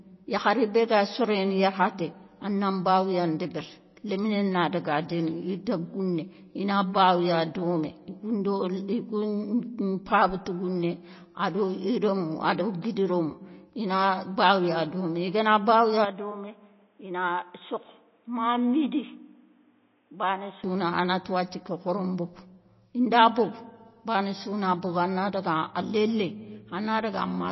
yakharé bé ga soréné yarkhaté, ana mbawouya ndébéri léminé nadaga déni idaga gouné, ina bawouya domé ikoun ndo ikoun mpaba tougouné, ado iromou ado guida rémou, ina bawouya domé, igana bawouya domé, ina sokho ma midi, banéssou na anati wathia ké khoro mbogou, inda bogou, banéssou na bogou ana daga an lélé, ana daga ma